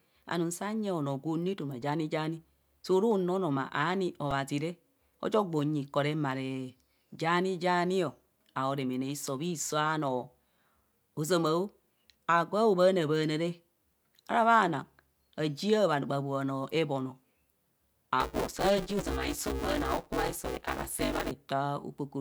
anum saa nyeng onoo gwo nu etoma ja ni ja ni suu ruu nọọnọma aari obhazi re ojo gbo unyi ikoo remare ja ni ja ni o, ao remene hiso bhisoo anoo ozama o, agwo ao bhanaa bhaana re, ara bhanaa bha jie bha bhoo hooku bhaiso re agwo saaji ara see bhareto akpokoro